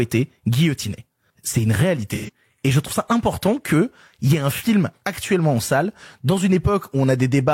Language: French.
été guillotinés. C'est une réalité, et je trouve ça important qu'il y ait un film actuellement en salle, dans une époque où on a des débats